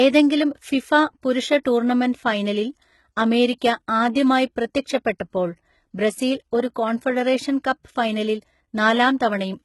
ഏതെങ്കിലും ഫിഫ പുരുഷ ടൂർണമെൻ്റ് ഫൈനലിൽ അമേരിക്ക ആദ്യമായി പ്രത്യക്ഷപ്പെട്ടപ്പോൾ ബ്രസീൽ ഒരു കോൺഫെഡറേഷൻ കപ്പ് ഫൈനലിൽ നാലാം തവണയും